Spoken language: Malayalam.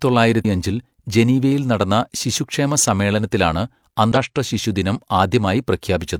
തൊള്ളായിരത്തി ഇരുപത്തിയഞ്ചിൽ ജനീവയിൽ നടന്ന ശിശുക്ഷേമ സമ്മേളനത്തിലാണ് അന്താരാഷ്ട്ര ശിശുദിനം ആദ്യമായി പ്രഖ്യാപിച്ചത്.